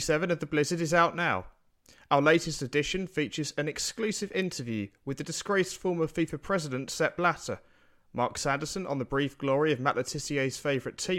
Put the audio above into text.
37 of The Blizzard is out now. Our latest edition features an exclusive interview with the disgraced former FIFA president Sepp Blatter, Mark Sanderson on the brief glory of Matt Le Tissier's favourite